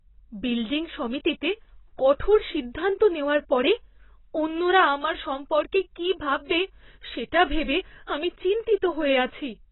Building সমিতিতে কঠোর সিদ্ধান্ত নেওয়ার পরে অন্যরা আমার সম্পর্কে কি ভাববে সেটা ভেবে আমি চিন্তিত হয়ে আছি।